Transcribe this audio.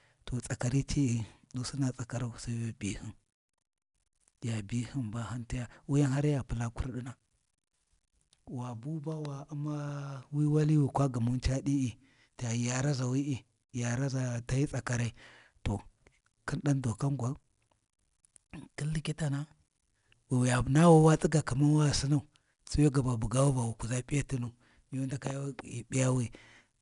to tsakari ci’i dusina tsakarau Sai yu bihin, ya bihun ba hun taya, wuyan har ya pula kurdina, wa bu ba wa u’ma wi wali wi kwa ghumuni ca ɗi’i taghi ya raʒawi’i, ya raʒa tahi tsakarai, to khin dan dokan gwan khin Likitana ba ya nawu wa tsiga keman wagha Sinau, sai ya gaba bugawi Va wu kuza p’iyatunu, yu ndaka ghi ɓiyawi